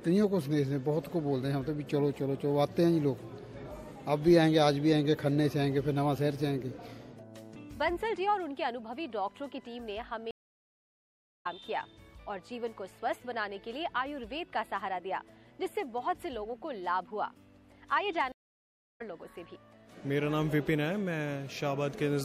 कईयों को हैं बहुत को बोलते हैं हम तो भी चलो चलो चलो आते हैं जी लोग अब भी आएंगे आज भी आएंगे खन्ने से आएंगे फिर नवा शहर से आएंगे बंसल जी और उनके अनुभवी डॉक्टरों की टीम ने हमेशा काम किया और जीवन को स्वस्थ बनाने के लिए आयुर्वेद का सहारा दिया जिससे बहुत से लोगों को लाभ हुआ आइए जान लोगों से भी मेरा नाम विपिन है मैं शाहबाद के